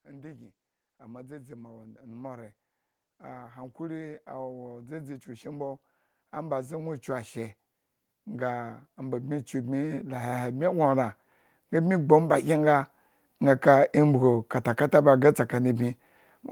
adgni, amma adʒeʒi mo awo omnure- a-hankuri awo dʒeʒi chuku shi mbo, amba ʒe nwo chu ashe nga, omba bmi chu bmi cahehe bmi nwo ra nga bmi egbu omba kyen nga bmi ka embug kata-kata aba gye tsakani bmi